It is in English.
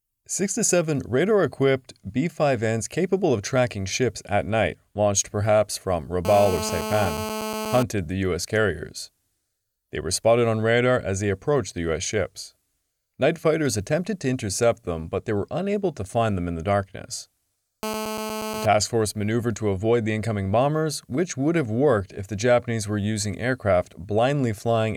Six to seven radar equipped B 5Ns capable of tracking ships at night, launched perhaps from Rabaul or Saipan, hunted the U.S. carriers. They were spotted on radar as they approached the U.S. ships. Night fighters attempted to intercept them, but they were unable to find them in the darkness. The task force maneuvered to avoid the incoming bombers, which would have worked if the Japanese were using aircraft blindly flying